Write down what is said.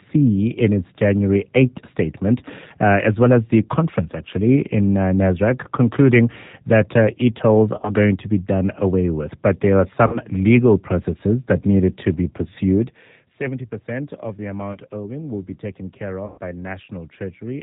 ANC, in its January 8 statement, uh, as well as the conference actually in uh, Nasrec, concluding that uh, e tolls are going to be done away with. But there are some legal processes that needed to be pursued. 70% of the amount owing will be taken care of by National Treasury